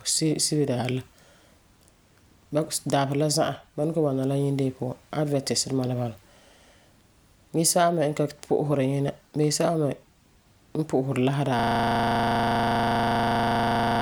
Sibi, sibi sɛba n pu'useri Sibidaaɛrɛ la dabeserɛ la za'a bama kɔ'ɔm bɔna la Yindeon puan, Adventists duma la n bala. Gee sɛba me n ka pu'useri Yinɛ bee sɛba n pu'useri Laseredaarɛ